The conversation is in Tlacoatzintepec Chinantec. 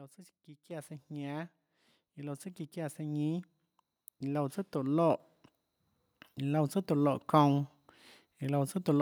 loúã tsùà çiáã tsùâjñánâ. iã loúã tsùà çiáã tsùâjñínâ, iã loúã tsùâ tóå loè. iã loúã tsùàtóå loè kounã. iã loúã tsùàtóå